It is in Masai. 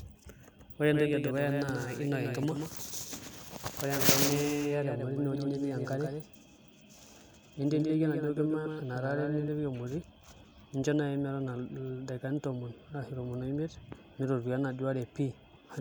ore entoki edukunya naa ainok enkima ore enkae niyata emoti teniwuji nipik enkare ninteleki enaduo kima enataare nitipik emoti nincho nai metotona ildaikani tomon arashu tomon oimit metotua enaduo are pii